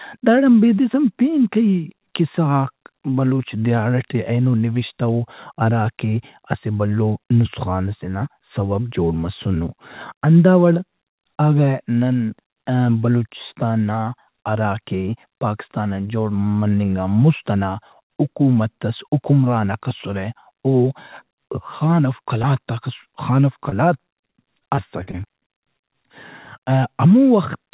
داڑن بیدس ہم پین کیئی قِصغاک بلوچ دیہاڑ ئٹے اینو نوشتہ اوہرا کہ اسہ بھلو نسخان ئسے نا سوب جوڑ مسنو۔ ہندا وڑ اگہ نن م- بلوچستان نا ہراکہ پاکستان ان جوڑ مننگ ان مُست ئنا حکومت اس، حکمراناک اسرہ۔ او خان آف قلاتاک اسو- خان اف قلات اسّکہ۔ ا- ہمو وخت